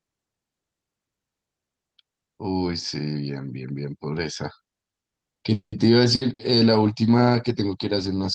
Uy, sí, bien, bien, bien, pobreza. ¿Qué iba a decir? Eh, la última que tengo que ir a hacer unas